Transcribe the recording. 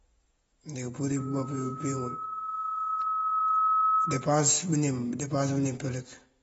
mëndika purir pënbá bupín ngul. Depáas bënim pelëk,